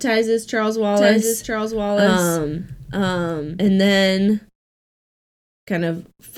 hypnotizes Charles Wallace. Um, and then kind of